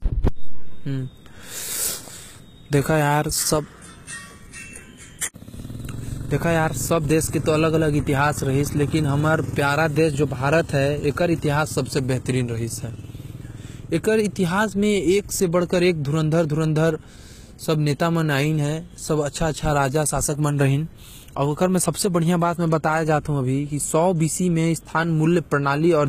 भारत के इतिहास ह सबसे पुराना अउ सबसे बड़का हवे। जेकर म एक से एक धुरन्धर पैदा होहिन हवे। सौ बीसी म स्थान मूल्य प्रणाली अउ